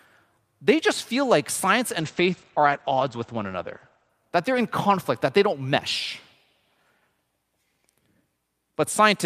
they just feel like science and faith are at odds with one another, that they're in conflict, that they don't mesh. But scientists